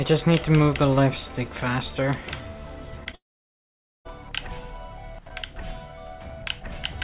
just need to move the left stick faster.